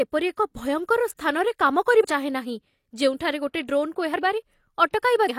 ଏପରି ଏକ ଭୟଙ୍କର ସ୍ଥାନରେ କାମ କରିବାକୁ ଚାହେଁ ନାହିଁ ଯେଉଁଠାରେ ଗୋଟେ ଡ୍ରୋନ୍‌କୁ କରିବାରେ ଅଟକାଇବା